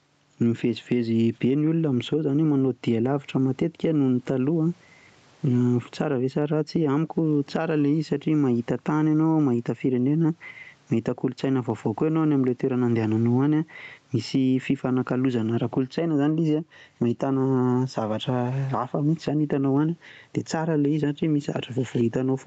Mivezivezy be ny olona amin'izao, izany hoe manao dia alavitra matetika noho ny taloha tsara ve sa ratsy? Amiko tsara ilay izy satria mahita tany ianao mahita firenena, mahita kolontsaina vaovao koa ianao any amin'ilay toerana andehananao any an, misy fifanakalozana ara kolontsaina izany ilay izy, ahitana zavatra hafa mihintsy izany no hitanao any, dia tsara ilay izy izany satria misy zavatra vaovao hitanao